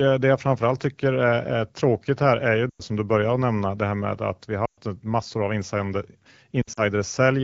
eh, det jag framförallt tycker är, är, tråkigt här är ju som du började nämna, det här med att vi har haft massor av insidersälj,